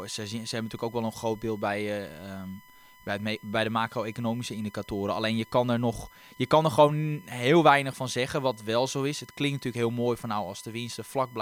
ze, ze, hebben natuurlijk ook wel een groot beeld bij, eh, ehm, bij, bij de macro-economische indicatoren. Alleen je kan er nog, je kan er gewoon heel weinig van zeggen wat wel zo is. Het klinkt natuurlijk heel mooi van nou, als de winsten vlak